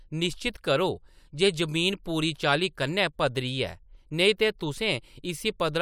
निश्चत करो जे जमीन पूरी चाल्ली कन्नै पद्धरी ऐ, नेईं ते तुसें इस्सी पद्धरा